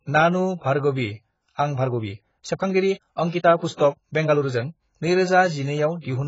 नानू, भार्गवी (आं भार्गवी), सेबखांगिरि अंकिता पुस्तक, बेंगलुरुजों 2012 आव दिहुननाय